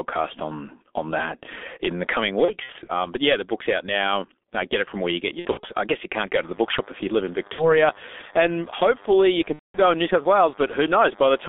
podcast on on that in the coming weeks. Um, but yeah, the book's out now. I uh, get it from where you get your books. I guess you can't go to the bookshop if you live in Victoria. And hopefully you can go in New South Wales, but who knows by the